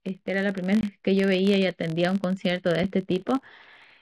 Este era la primera vez que yo veía y atendía un concierto de este tipo